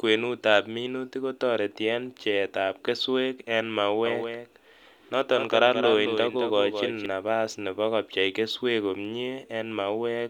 kwenutab minutik kotoreti en pcheetab keswek en mauek, noton kora loindo kokochin nabas nebo kopchei keswek komie en mauek